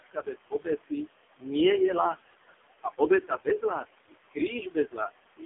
bez obety nie je láska. A obeta bez lásky, kríž bez lásky,